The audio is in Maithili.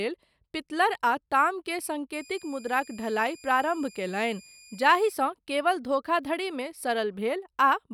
लेल पित्लर आ ताम के सङ्केतिक मुद्राक ढलाइ प्रारम्भ कयलनि जाहिसँ केवल धोखाधड़ीमे सरल भेल आ